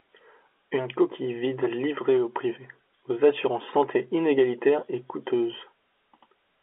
Une coquille vide livrée au privé, aux assurances santé inégalitaires et coûteuses.